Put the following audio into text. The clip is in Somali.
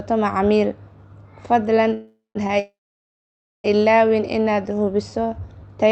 macaamiil. Fadlan ha ilaawin inaad hubiso